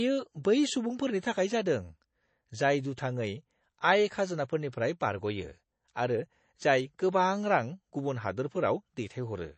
बेयो बै सुबुंफोरनि थाखाय जादों, जाय दुथाङै आय खाजोनानिफ्राय बारग'यो आरो जाय गोबां रां गुबुन हादोरफोराव दैथायहरो!